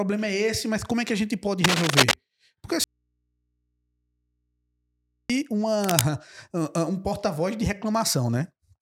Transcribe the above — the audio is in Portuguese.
problema é esse, mas como é que a gente pode resolver? Porque uma, ah, ah, um porta-voz de reclamação, né?